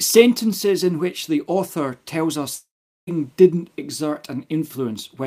Sentences in which the author tells us thing didn't exert an influence when